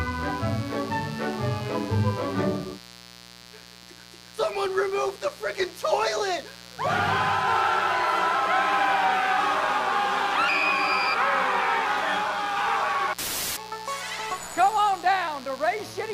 Someone remove Go on down to Ray's Shitty